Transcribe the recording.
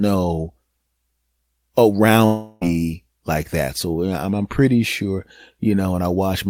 know around me like that. So I'm, I'm pretty sure, you know, and I wash my